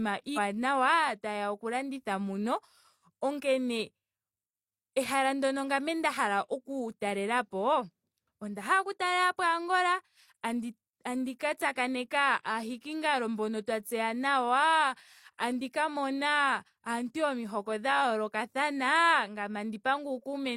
iiwanawa tayeya oku landitha muno. onkene ehala ndyoka ngame nda hala oku talelapo onda hala oku talelapo angola. andi ka tsakaneka aahikingalo mbono twa tseya nawa. andi ka mona aantu yomihoko dha yoolokathana. ngame tandi panga uukuume